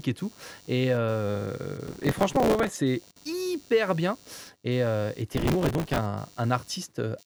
et tout. Et, et franchement, ouais, ouais, c'est hyper bien. Et, et, Terry Moore est donc un, un artiste